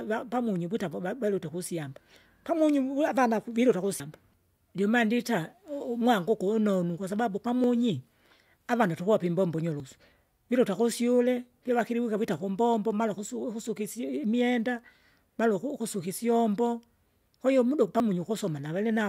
vava pamunyi wita vita poba balute, pamunyi wu- avana viluta kusyamaba, ndiuma ndita, umwanga uku unonu, kwasabau pamunyi, avana tukuvapa tukuvapa imbombo nyorosu, jiruta kusyule pyuva kiliwika wita kumbombo, mara ukusu ukusuka isyi imwenda, mara ukusuka isyombo, kwahiyo umuda upamung'unyi ukusoma navenenago,